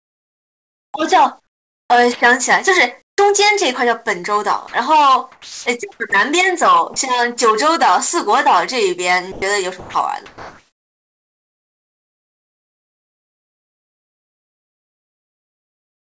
哦，叫呃，想起来，就是中间这一块叫本州岛，然后呃，再往南边走，像九州岛、四国岛这一边，你觉得有什么好玩的吧？